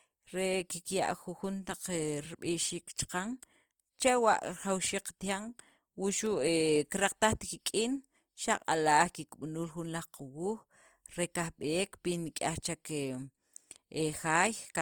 re kikya' jujon taq rib'ixiik chaqan chewa' rajawxiik qatijan wuxu' kiraqtajt kik'in xa' q'alaj kikb'anuul jun laj qawuuj re kajb'eek pi nik'yaj chek he jaay